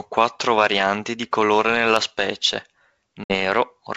quattro varianti di colore nella specie: nero,